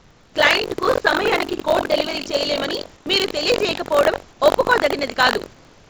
క్లయింట్కు సమయానికి code delivery చేయలేమని మీరు తెలియజేయకపోవడం ఒప్పుకోతగినది కాదు.